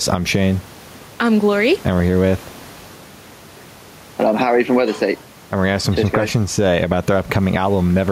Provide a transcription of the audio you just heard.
I'm Shane. I'm Glory. And we're here with And I'm Harry from Weather State, And we're gonna ask them some questions today about their upcoming album, Never